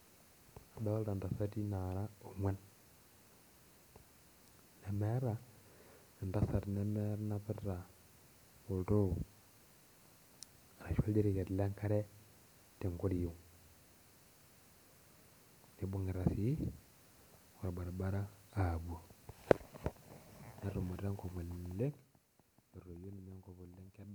nadolta intasati nara ong'uan. Nemeeta entasat nemenapita oltoo arashu oljiriket lenkare tenkoriong'. Nibung'ita si, orbaribara apuo. Netumuta enkop oleng, entoyio ninye enkop oleng kedo